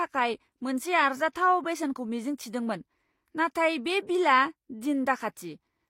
थाखाय मोनसे आरजाथाव बेसेनखौ मिजिं थिदोंमोन, नाथाय बे बिलआ दिन दाखाथि!